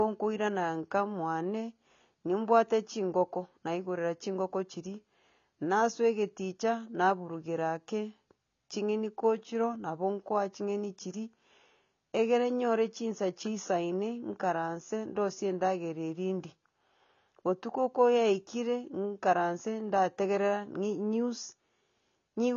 nkoirana nka mwane nimbwate chingoko, naigorera chingoko chiria nasoa egeticha naburugera ake ching'eni ko chiroo, nabo nkoaa ching'eni chiria egere nyore chinsa chisaine nkaranse ndosie endagera eria ndie. Botuko ko yaikire, ng'inkaranse ndategerera ni news, nyigwe